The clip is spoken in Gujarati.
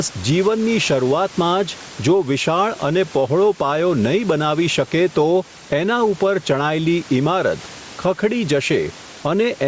જીવનની શરૂઆતમાં જ, જો વિશાળ અને પહોળો પાયો નહીં બનાવી શકે તો એના ઉપર ચણાયેલી ઈમારત, ખખડી જશે અને